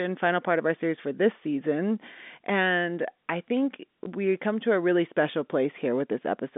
and final part of our series for this season. And I think we come to a really special place here with this episode